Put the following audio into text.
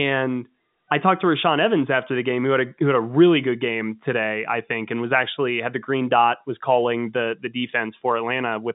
And I talked to Rashaan Evans after the game, who had a who had a really good game today, I think, and was actually had the green dot, was calling the the defense for Atlanta with